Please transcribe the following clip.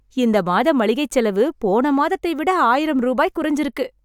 இந்த மாத மளிகைச் செலவு போன மாதத்தை விட ஆயிர ரூபாய் குறைச்சிருக்கு